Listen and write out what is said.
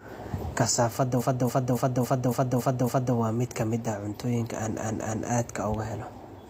Kasaafada waa mid ka mid ah cuntooyinka aan aadka uga helo.